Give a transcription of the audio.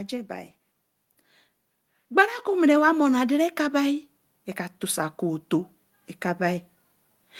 aja bi gbara kɔ̄ rewe moni adea reka bi reka to-si-akaa oto bi